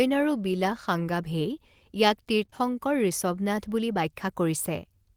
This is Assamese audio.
জৈন আৰু বিলাস সাংগাভেই ইয়াক তীৰ্থংকৰ ঋষভনাথ বুলি ব্যাখ্যা কৰিছে।